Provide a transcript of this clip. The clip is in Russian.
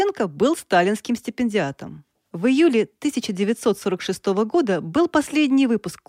был сталинским стипендиатом. В июле 1946 года был последний выпуск